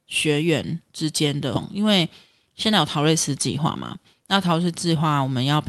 学员之间的动，因为现在有陶瑞斯计划嘛。那陶瑞斯计划，我们要